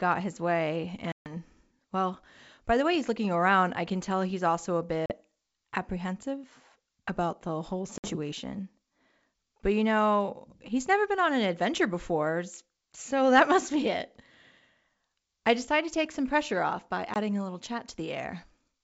got his way, and, well, by the way he's looking around, I can tell he's also a bit apprehensive about the whole situation. But you know, he's never been on an adventure before, so that must be it. I decide to take some pressure off by adding a little chat to the air.